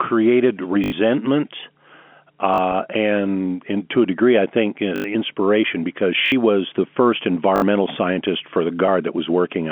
created resentment uh, and in, to a degree, I think uh, inspiration because she was the first environmental scientist for the Guard that was working